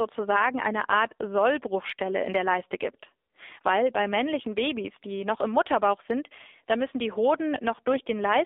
sozusagen eine Art Sollbruchstelle in der Leiste gibt. Weil bei männlichen Babys, die noch im Mutterbauch sind, da müssen die Hoden noch durch den